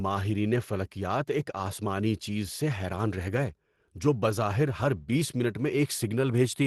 ماہرین فلکیات ایک آسمانی چیز سے حیران رہ گئے جو بظاہر ہر بیس منٹ میں ایک سگنل بھیجتی